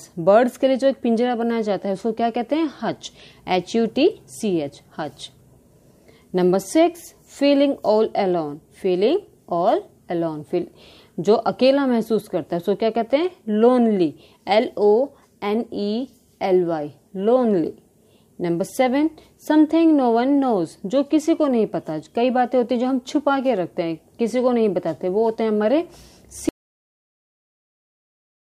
birds के लिए जो एक पिंजरा बनाया जाता है उसको क्या कहते हैं hutch H U T C H hutch number six feeling all alone feeling all alone feel जो अकेला महसूस करता है उसको क्या कहते हैं lonely L O N E L Y lonely number seven something no one knows जो किसी को नहीं पता कई बातें होती हैं जो हम छुपा के रखते हैं किसी को नहीं बताते वो होते हैं हमारे secret